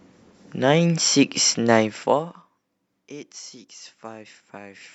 nine six nine four eight six five five